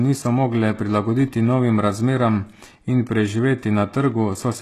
niso mogle prilagoditi novim razmeram in preživeti na trgu, so